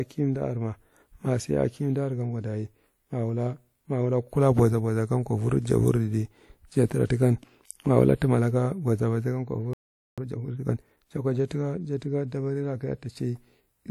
akiy umda ara ma si akiye umda are gan ko daye ma da wula kulaka bazabaza gam ko vardit ja vordidi ma ja wula tuma aka buza buza gan ko vorit ga vordidi ja tra tikam jako jadi tika dabarera kaja ta chai